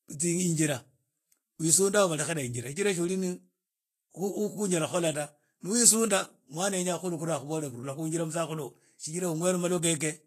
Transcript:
ijira wisunda ubarhekhela inzira khu unyala khukhola ta ksu wisunda mwana yaneya akhubole rhula khunzira tsijira umwele malwa khekhe